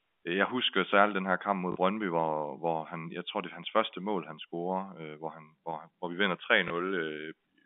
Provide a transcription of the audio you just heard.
øh, jeg husker særligt den her kamp mod Brøndby, hvor, hvor han, jeg tror, det er hans første mål, han scorer, øh, hvor, han, hvor, hvor vi vinder 3-0 øh,